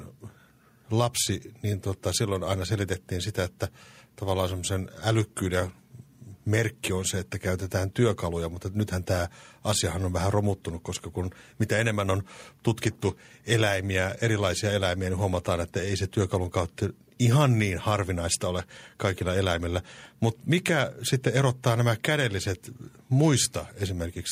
lapsi, niin tota, silloin aina selitettiin sitä, että tavallaan semmoisen älykkyyden merkki on se, että käytetään työkaluja, mutta nythän tämä asiahan on vähän romuttunut, koska kun mitä enemmän on tutkittu eläimiä, erilaisia eläimiä, niin huomataan, että ei se työkalun kautta ihan niin harvinaista ole kaikilla eläimillä. Mutta mikä sitten erottaa nämä kädelliset muista esimerkiksi